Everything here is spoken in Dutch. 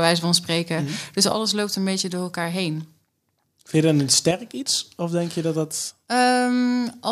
wijze van spreken. Mhm. Dus alles loopt een beetje door elkaar heen. Vind je dan een sterk iets? Of denk je dat dat... Ehm,